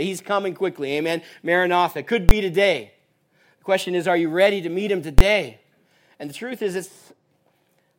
he's coming quickly. Amen. Maranatha could be today. The question is, are you ready to meet him today? And the truth is, it's